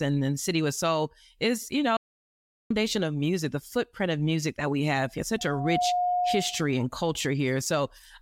and City of Soul is, you know, foundation of music, the footprint of music that we have such a rich history and culture here. So,